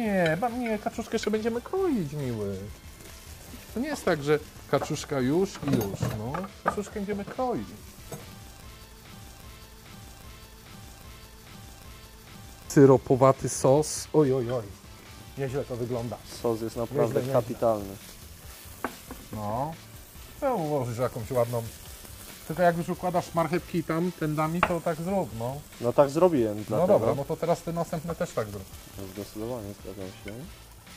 Nie, nie, kaczuszkę jeszcze będziemy kroić, miły. To nie jest tak, że kaczuszka już i już, no. Kaczuszkę będziemy kroić. syropowaty sos. Oj, oj, oj. Nieźle to wygląda. Sos jest naprawdę Nieźle, kapitalny. No. No, ułożysz jakąś ładną. Tylko jak już układasz marchewki tam tendami, to tak zrób, no. No tak zrobiłem. No dobra, no to teraz te następne też tak zrób. No zdecydowanie, zgadzam się